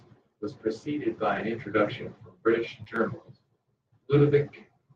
was preceded by an introduction from British journalist Ludovic